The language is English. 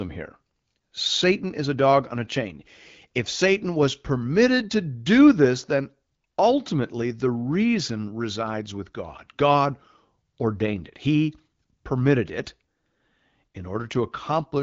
here. Satan is a dog on a chain. If Satan was permitted to do this, then ultimately the reason resides with God. God ordained it, He permitted it in order to accomplish